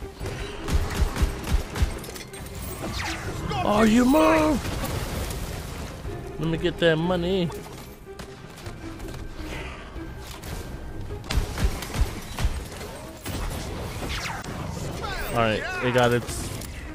Oh, you move! Let me get that money. Alright, it got its